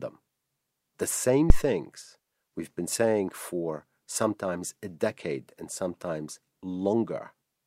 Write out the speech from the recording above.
them. The same things we've been saying for sometimes a decade and sometimes longer